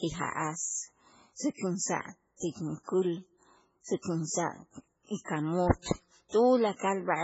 ti ja'as, säkänsa' ti kul, säkänsa' y kamut tulakal b'a'ax